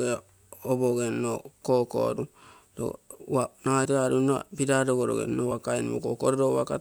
yao obowenokokolu wa majarumwa bidada woro weno kaenokoko waliro